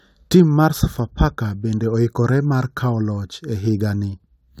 Tim mar sofafaka bende oikore mar kawo loch e higa ni.